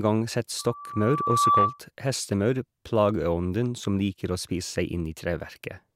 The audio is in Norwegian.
gang sett stokkmaur, også kalt hestemaur, plageånden som liker å spise seg inn i treverket?